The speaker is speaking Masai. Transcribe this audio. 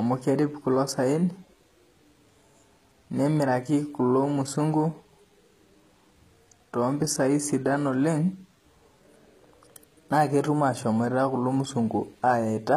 amu kerip kulo saen nemiraki kulo musungu tompisai sidan oleng naketum ainoto mpisai sidan